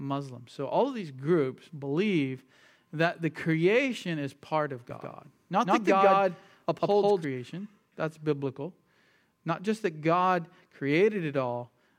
Muslim. So all of these groups believe that the creation is part of God. Not that God upholds creation, that's biblical. Not just that God created it all,